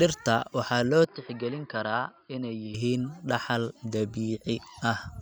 Dhirta waxaa loo tixgelin karaa inay yihiin dhaxal dabiici ah.